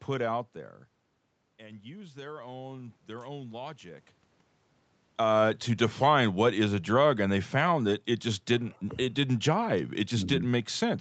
put out there and use their own their own logic uh, to define what is a drug, and they found that it just didn't it didn't jive. It just didn't mm-hmm. make sense